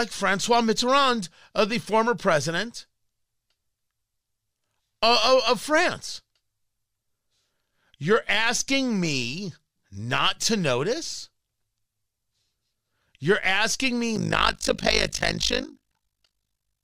Francois Mitterrand, uh, the former president of, uh, uh, of France. You're asking me not to notice? You're asking me not to pay attention?